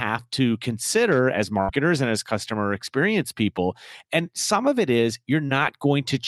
have to consider as marketers and as customer experience people and some of it is you're not going to